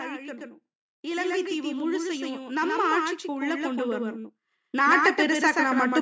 அழிக்கணும் இலங்கை தீவு முழுசையும் நம்ம ஆட்சிக்கு உள்ள கொண்டு வரணும் நாட்டை பெருசாக்கினா மட்டும்